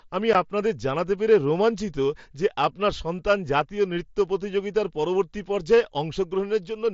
আমি আপনাদের জানাতে পেরে রোমাঞ্চিত যে, আপনার সন্তান জাতীয় নৃত্য প্রতিযোগিতার পরবর্তী পর্যায়ে অংশগ্রহণের জন্য